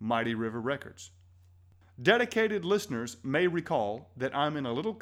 Mighty River Records. Dedicated listeners may recall that I'm in a little